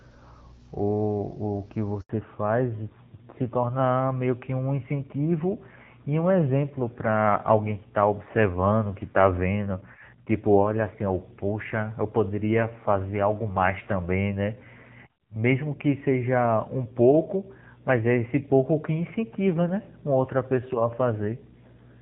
o, o que você faz se torna meio que um incentivo e um exemplo para alguém que está observando, que está vendo. Tipo, olha assim, oh, poxa, eu poderia fazer algo mais também, né? Mesmo que seja um pouco, mas é esse pouco que incentiva, né? Uma outra pessoa a fazer.